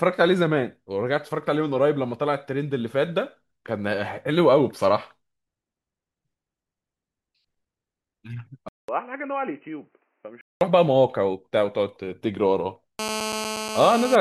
اتفرجت عليه زمان ورجعت اتفرجت عليه من قريب لما طلع الترند اللي فات ده كان حلو قوي بصراحه او احلى حاجه ان هو على اليوتيوب فمش هتروح بقى مواقع وبتاع وتقعد تجري وراه اه نزل على